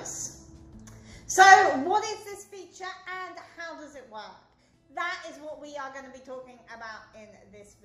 So what is this feature and how does it work? That is what we are going to be talking about in this